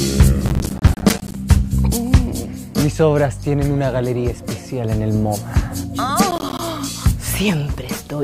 Mis obras tienen una galería especial en el MoMA. Siempre estoy